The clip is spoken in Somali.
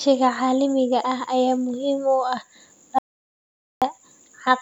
caalamiga ah ayaa muhiim u ah la